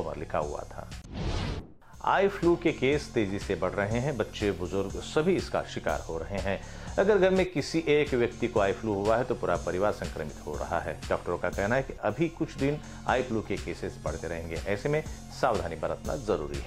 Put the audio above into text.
तोमर लिखा हुआ था आई फ्लू के केस तेजी से बढ़ रहे हैं बच्चे बुजुर्ग सभी इसका शिकार हो रहे हैं अगर घर में किसी एक व्यक्ति को आई फ्लू हुआ है तो पूरा परिवार संक्रमित हो रहा है डॉक्टरों का कहना है कि अभी कुछ दिन आई फ्लू के केसेस बढ़ते रहेंगे ऐसे में सावधानी बरतना जरूरी